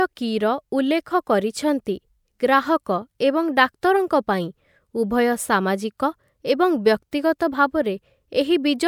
କୀର ଉଲ୍ଲେଖ କରିଛନ୍ତି, ଗ୍ରାହକ ଏବଂ ଡାକ୍ତରଙ୍କ ପାଇଁ ଉଭୟ ସାମାଜିକ ଏବଂ ବ୍ୟକ୍ତିଗତ ଭାବରେ ଏହି